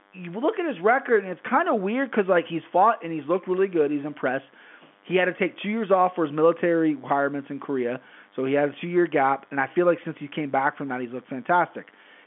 you look at his record, and it's kind of weird because like he's fought and he's looked really good. He's impressed. He had to take two years off for his military requirements in Korea, so he had a two-year gap. And I feel like since he came back from that, he's looked fantastic.